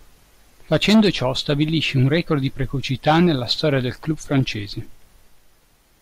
Facendo ciò stabilisce un record di precocità nella storia del club francese.